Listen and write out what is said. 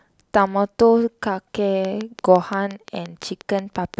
Tamago Kake Gohan and Chicken